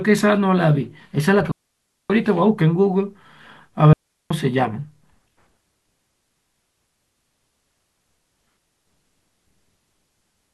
que esa no la vi. Esa es la que ahorita. Voy a buscar en Google a ver se llama.